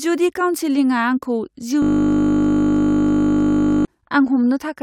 जुदि काउनसिलिंआ आंखौ जिउजों आं हामनो थाखाय